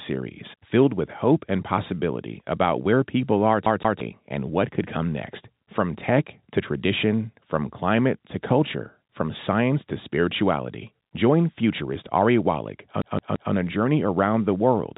series filled with hope and possibility about where people are today and what could come next. From tech to tradition, from climate to culture, from science to spirituality. Join futurist Ari Wallach on a journey around the world